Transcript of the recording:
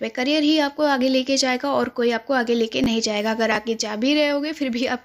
पे करियर ही आपको आगे लेके जाएगा और कोई आपको आगे लेके नहीं जाएगा अगर आगे जा भी रहे होगे फिर भी आपके